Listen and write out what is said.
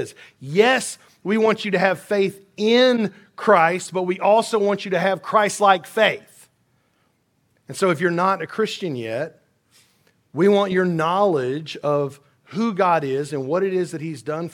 Yes, we want you to have faith in Christ, but we also want you to have Christ like faith. And so, if you're not a Christian yet, we want your knowledge of who God is and what it is that He's done